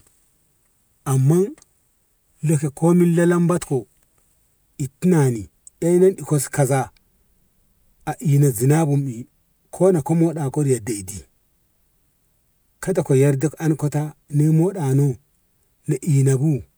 amma loka ko min lalambat ko itti nani eno eni kaza a eni zina bun ei kona ko moɗa ko riya deiti kada ka yardan an ko ta nei mo ɗa no na ina bu.